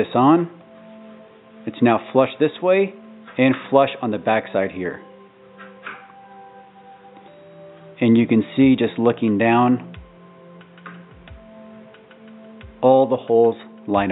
this on, it's now flush this way and flush on the backside here. And you can see just looking down, all the holes line